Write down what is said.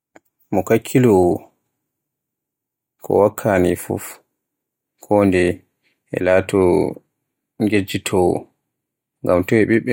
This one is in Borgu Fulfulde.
kakkilantowo ko wakkani fuf kondeye e laato ngejjitowo, ngam toy ɓeɓɓe